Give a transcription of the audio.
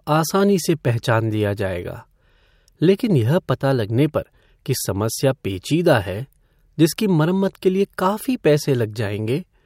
आसानी से पहचान लिया जाएगा, लेकिन यह पता लगने पर कि समस्या पेचीदा है जिसकी मरम्मत के लिए काफी पैसे लग जाएंगे,